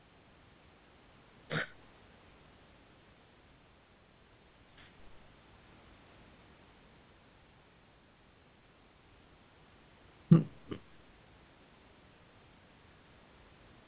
Hmm.